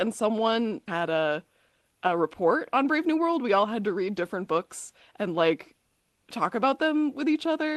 and someone had a a report on Brave New World. We all had to read different books and like talk about them with each other.